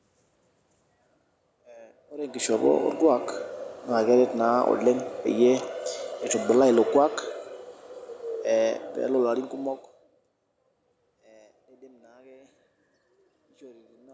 Ore enkishopo orkuak na keret oleng itubulaa ilo kuak pelo larin kumok nidim ake nishori